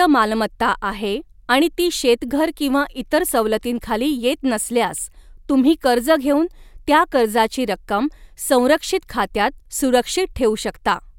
मालमत्ता आहे आणि ती शेतघर किंवा इतर सवलतींखाली येत नसल्यास, तुम्ही कर्ज घेऊन त्या कर्जाची रक्कम संरक्षित खात्यात सुरक्षित ठेवू शकता.